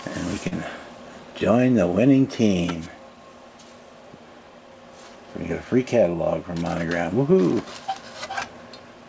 we can join the winning team. We get a free catalog from Monogram. Woohoo!